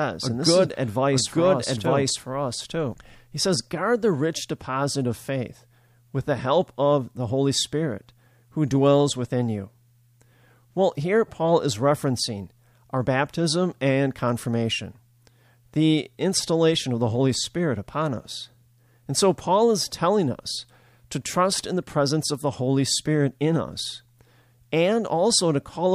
says, and this is a good advice for us too. He says, Guard the rich deposit of faith with the help of the Holy Spirit who dwells within you. Well, here Paul is referencing our baptism and confirmation the installation of the Holy Spirit upon us. And so Paul is telling us to trust in the presence of the Holy Spirit in us and also to call